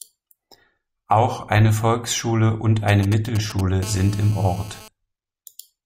Auch eine Volksschule und eine Mittelschule sind im Ort.